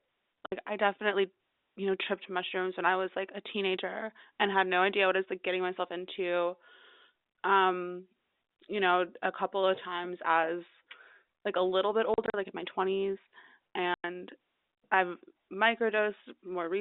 like I definitely you know, tripped mushrooms when I was like a teenager and had no idea what I was like getting myself into. Um, you know, a couple of times as like a little bit older, like in my 20s. And I've microdosed more